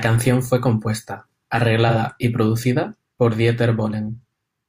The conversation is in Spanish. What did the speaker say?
canción fue compuesta, arreglada y producida por Dieter Bohlen.